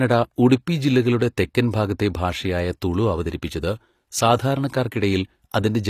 ഉഡുപ്പി ജില്ലകളുടെ തെക്കൻ ഭാഗത്തെ ഭാഷയായ തുളു അവതരിപ്പിച്ചത് സാധാരണക്കാർക്കിടയിൽ അതിന്റെ